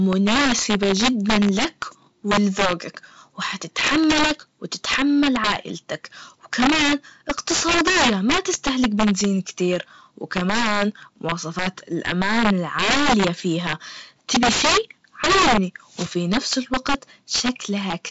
مناسبة جداً لك ولذوقك, وهتتحملك وتتحمل عائلتك, كمان إقتصادية ما تستهلك بنزين كتير, وكمان مواصفات الأمان عالية فيها, تبي شي؟ علمني, وفي نفس الوقت شكلها